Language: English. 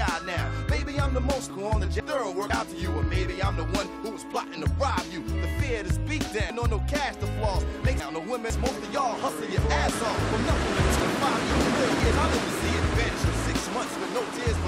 eye now. Maybe I'm the most thorough worker on the job to you, or maybe I'm the one who was plotting to rob you. The fear to speak down, the women on no cash, the flaws makes most of y'all hustle your ass off from nothing to two million. In five years, I'll never see it vanish in six months with no tears